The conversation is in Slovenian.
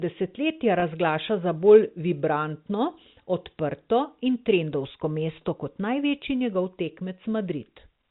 desetletja razglaša za bolj vibrantno, odprto in trendovsko mesto, kot največji njegov tekmec Madrid.